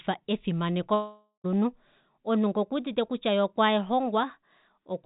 efimaneko lovakulunhu omunhu ngee okuudite kutya yee okwalongwa okwaya